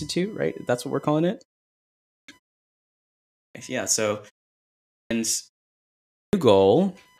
Institute, right? That's what we're calling it. Yeah. So, and goal